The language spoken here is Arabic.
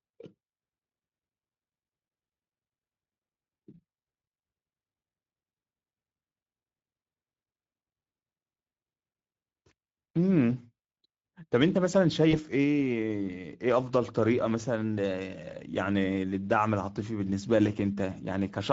امم طب انت مثلا شايف ايه ايه افضل طريقة مثلا آه، يعني للدعم العاطفي بالنسبة لك انت يعني